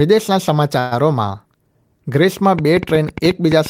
વિદેશના સમાચારોમાં ગ્રીસમાં બે ટ્રેન એકબીજા સાથે